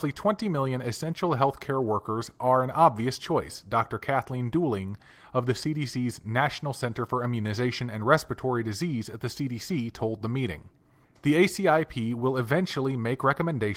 20 million essential healthcare workers are an obvious choice, Dr. Kathleen Dooling of the CDC's National Center for Immunization and Respiratory Disease at the CDC told the meeting. The ACIP will eventually make recommendations